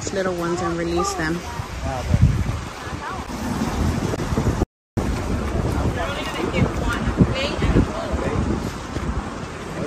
little ones and release them.